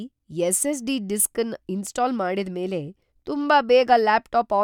SSD disk ಅನ್ install ಮಾಡಿದ್ ಮೇಲೆ ತುಂಬಾ ಬೇಗ ಲ್ಯಾಪ್‌ಟಾಪ್‌